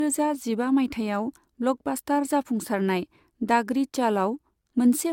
रोजा जिबा माइथायाव ब्लकबास्टार जाफुंसारनाय दागड़ी चालआव मोनसे